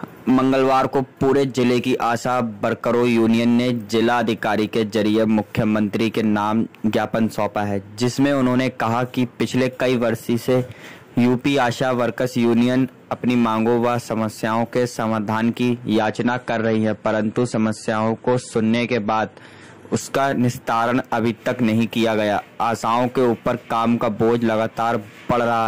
मंगलवार को पूरे जिले की आशा वर्करों यूनियन ने जिला अधिकारी के जरिए मुख्यमंत्री के नाम ज्ञापन सौंपा है जिसमें उन्होंने कहा कि पिछले कई वर्षी से यूपी आशा वर्कर्स यूनियन अपनी मांगों व समस्याओं के समाधान की याचना कर रही है परंतु समस्याओं को सुनने के बाद उसका निस्तारण अभी तक नहीं किया गया आशाओं के ऊपर काम का बोझ लगातार पड़ रहा